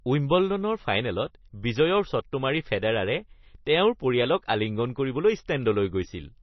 উইম্বলডনৰ ফাইনেলত বিজয়ৰ শ্বটটো মাৰি ফেডেৰাৰে তেওঁৰ পৰিয়ালক আলিঙ্গন কৰিবলৈ ষ্টেণ্ডলৈ গৈছিল।